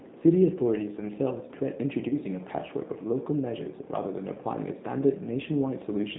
city authorities themselves dread introducing A patchwork of local measures rather than applying A standard nationwide solution